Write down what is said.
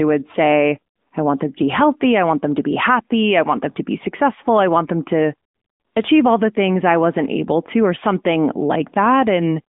would say, I want them to be healthy. I want them to be happy. I want them to be successful. I want them to achieve all the things I wasn't able to, or something like that. And